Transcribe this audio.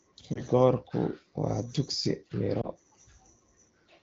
Rikoorku waa dukhsi miro.